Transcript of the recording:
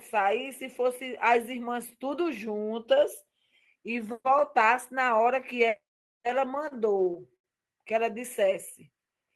sair se fosse as irmãs tudo juntas e voltasse na hora que ela mandou, que ela dissesse.